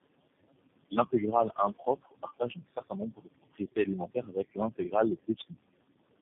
L'intégrale impropre partage un certain nombre de propriétés élémentaires avec l'intégrale définie.